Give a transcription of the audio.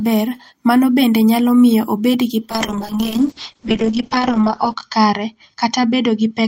maber, mano bende nyalo miyo obed gi paro mang�eny, bedo gi paro ma ok kare, kata bedo gi pek